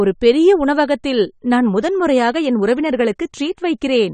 ஒரு பெரிய உணவகத்தில் நான் முதன்முறையாக என் உறவினர்களுக்கு ட்ரீட் வைக்கிறேன்